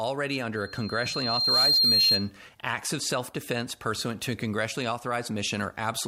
already under a congressionally authorized mission. Acts of self defense pursuant to a congressionally authorized mission are